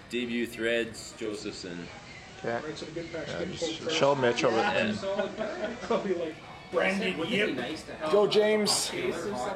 debut threads, Josefson. Okay. Right, the Show Mitchell yeah. i like, yep. Nice Go, James. Have